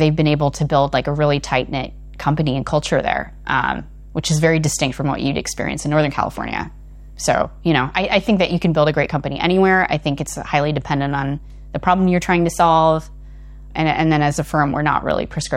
they've been able to build like a really tight knit company and culture there. Um, which is very distinct from what you'd experience in Northern California. So, you know, I, I think that you can build a great company anywhere. I think it's highly dependent on the problem you're trying to solve. And, and then as a firm, we're not really prescriptive